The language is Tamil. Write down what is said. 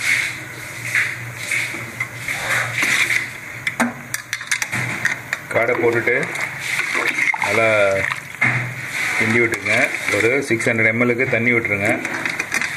காடை போட்டுட்டு நல்லா கிண்டி விட்டுருங்க ஒரு சிக்ஸ் ஹண்ட்ரட் எம்எல்லுக்கு தண்ணி விட்டுருங்க